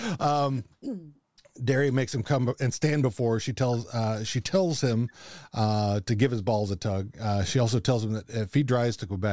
Um, Derry makes him come and stand before she tells uh, she tells him uh, to give his balls a tug. Uh, she also tells him that if he tries to go back